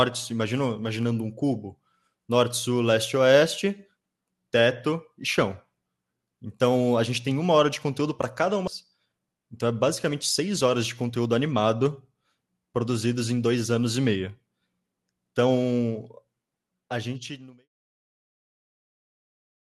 norte, imagino, imaginando um cubo, norte, sul, leste, oeste, teto e chão. Então a gente tem uma hora de conteúdo para cada uma telas. Então é basicamente seis horas de conteúdo animado produzidos em dois anos e meio. Então a gente no meio desse processo aprendeu muita coisa.